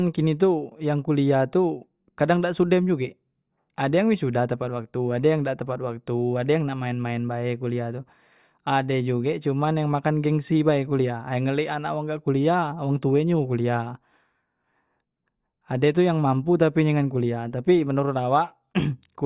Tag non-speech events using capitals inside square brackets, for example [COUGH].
kini tu yang kuliah tuh kadang dak sudem juge, ade yang wisuda tepat waktu, ade yang dak tepat waktu, ade yang nak main main bae kuliah tu, ade juge cuman yang makan gengsi bae kuliah, ay ngelik anak wong nggan kuliah wong tue nyuruh kuliah. Ade tu yang mampu tapi ye ngan kuliah, tapi menurut awak [NOISE]